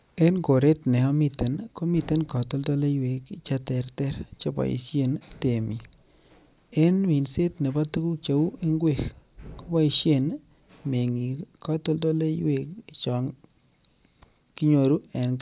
En koret ne omiten komiten kotoldoleywek che terter che boishen temik en minset ab tugug che uu ngwek koboishen mengikik kotoldoleywek chon kinyoru en